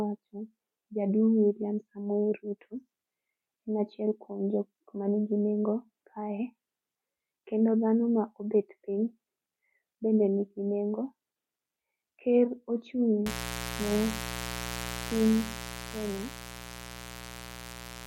owacho William Samoei Ruto en achiel kuom jokma nigi nengo ae kendo dhano ma obet piny be nigi nengo. Ker ochung' ne piny kenya